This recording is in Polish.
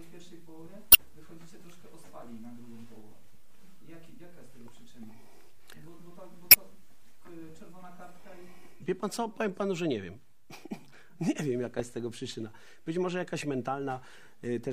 pierwszej połowie wychodzicie troszkę ospali na drugą połowę. Jaki, jaka jest tego przyczyna? Bo, bo, ta, bo y, czerwona kartka i... Wie pan co? Powiem panu, że nie wiem. Nie wiem, jaka jest tego przyczyna. Być może jakaś mentalna. Y, też